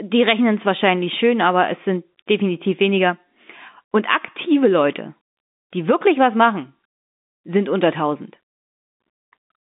Die rechnen es wahrscheinlich schön, aber es sind definitiv weniger. Und aktive Leute, die wirklich was machen, sind unter 1000.